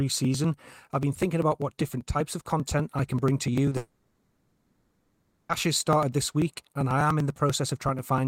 season, I've been thinking about what different types of content I can bring to you, the Ashes started this week, and I am in the process of trying to find an